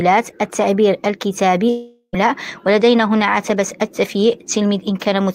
التعبير الكتابي الإملاء ولدينا هنا عتبة التفييء تلميذ إن كان